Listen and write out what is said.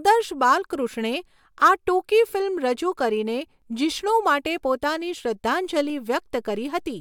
આદર્શ બાલકૃષ્ણે આ ટૂંકી ફિલ્મ રજૂ કરીને જિષ્ણુ માટે પોતાની શ્રદ્ધાંજલિ વ્યક્ત કરી હતી.